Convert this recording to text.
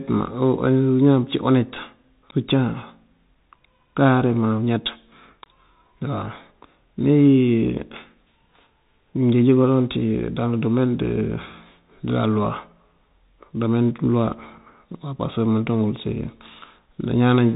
onetëmaŋ ñaan pëncí onet pëncaŋ karemaŋ añaţ. Mënjeej baloŋ ţí daŋ lëdomen dë la luwa, domen luwa, pasëk ngëment ngun ce iñaan najín